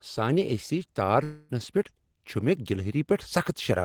سانِہ اے سی یچ تار ژٹنس پیٹھ چِھ مےٚ گلہری پیٹھ سخت شرارت